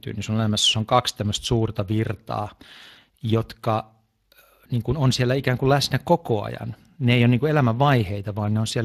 niin sun elämässä on kaksi tämmöistä suurta virtaa, jotka äh, niin kuin on siellä ikään kuin läsnä koko ajan. Ne ei ole niin kuin elämänvaiheita, vaan ne on siellä